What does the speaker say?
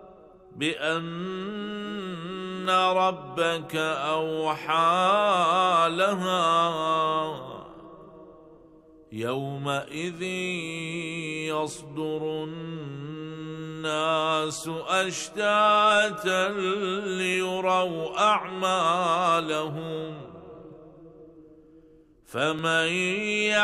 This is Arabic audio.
بان ان ربك اوحى لها يومئذ يصدر الناس اشتاتا ليروا اعمالهم فمن